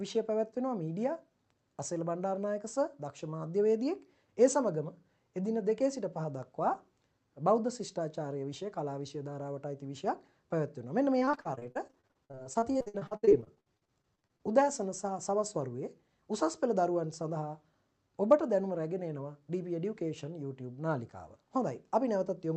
විෂය පැවැත්වෙනවා මීඩිය අසෙල් බණ්ඩාර්නායකස දක්ෂ මාධ්‍යවේදියෙක් ඒ සමගම එදින දෙකේ සිට පහ දක්වා බෞද්ධ ශිෂ්ඨාචාරය විෂය කලා විෂය ධාරාවට අයිති විෂයක් පැවැත්වෙනවා මෙන්න මේ ආකාරයට සතිය දින හතේම උදෑසන සහ සවස් වරුවේ උසස් පෙළ දරුවන් සඳහා ඔබට දැනුම රැගෙන එනවා DB Education YouTube නාලිකාව. හොඳයි. අපි නැවතත් යොමු